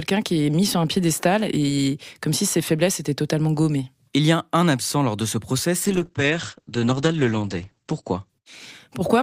quelqu'un qui est mis sur un piédestal et comme si ses faiblesses étaient totalement gommées. Il y a un absent lors de ce procès, c'est le père de Nordal Lelandais. Pourquoi pourquoi